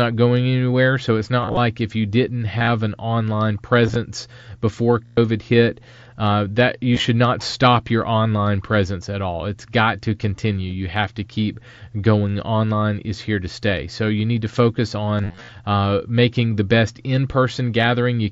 not going anywhere. So it's not like if you didn't have an online presence before COVID hit. Uh, that you should not stop your online presence at all. It's got to continue. You have to keep going. Online is here to stay. So you need to focus on uh, making the best in person gathering you